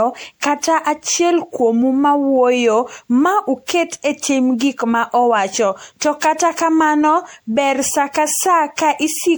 kata achiel kuomu mawuoyo, mauket e tim gikma owacho. To kata kamano, ber saa ka saa ka isiko